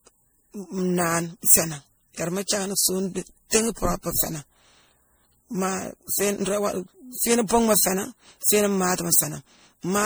nnaane féénangh, yéérma thiiackani songune dii-tééghi puropi féénangh. Maa fiine-nroog-waale-fiine buughma féénangh, fiine mmaatima féénangh. Mmaati